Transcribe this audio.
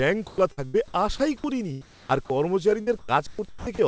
bank খোলা থাকবে আশাই করিনি আর কর্মচারীদের কাজ করতে দেখে